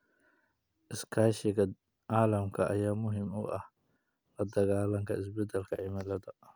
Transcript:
Iskaashiga caalamiga ah ayaa muhiim u ah la dagaallanka isbedelka cimilada.